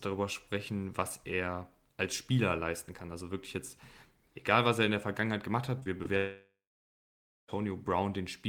darüber sprechen, was er als Spieler leisten kann. Also wirklich jetzt, egal was er in der Vergangenheit gemacht hat, wir bewerten Antonio Brown, den Spieler.